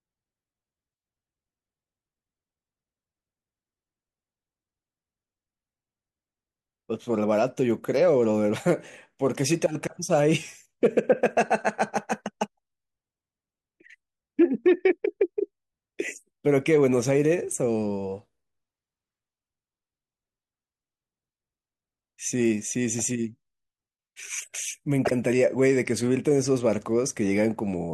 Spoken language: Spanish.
Pues por lo barato, yo creo, brother. Porque si te alcanza ahí. ¿Pero qué, Buenos Aires? O. Sí, sí, sí, sí. Me encantaría, güey, de que subirte en esos barcos que llegan como